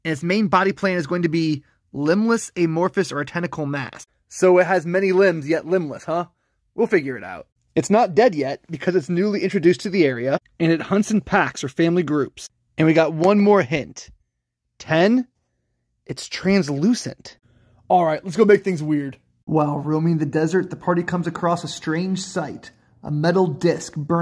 and its main body plan is going to be limbless, amorphous, or a tentacle mass. So it has many limbs, yet limbless, huh? We'll figure it out. It's not dead yet because it's newly introduced to the area, and it hunts in packs or family groups. And we got one more hint. 10. It's translucent. All right, let's go make things weird. While roaming the desert, the party comes across a strange sight a metal disc burning